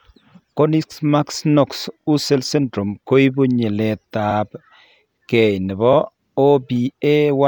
Konigsmark Knox Hussels syndrome koibu nyilet ab ge nebo OPA1